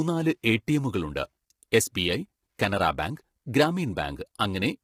മൂന്നാല് A. T. എമ്മുകൾ ഉണ്ട്. എസ്ബിഐ, കാനറാ ബാങ്ക്, ഗ്രാമീൺ ബാങ്ക് അങ്ങനെ